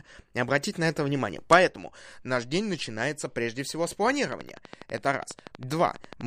И обратить на это внимание. Поэтому наш день начинается прежде всего с планирования. Это раз. Два.